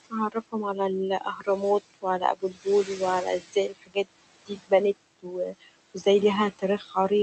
اعرفهم علي الاهرامات و ابو الهول و ازاي الحاجات دي اتبنت وازاي ليها تاريخ عريق.